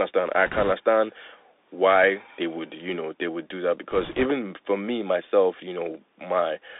understand? I can understand why they would you know they would do that because even for me myself you know my